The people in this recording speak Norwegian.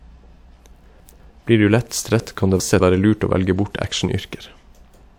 Blir du lett stresset, kan det være lurt å velge bort actionyrker.